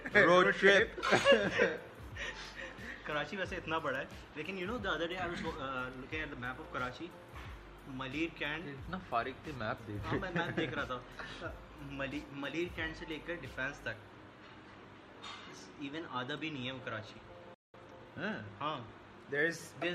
road, trip. Karachi was so big, but you know, the other day I was uh, looking at the map of Karachi. Malir Kand. इतना फारिक थे map देख रहे हैं। हाँ मैं map देख रहा था। Malir Kand से लेकर defence तक, even आधा भी नहीं Karachi. Huh? Karachi. there is a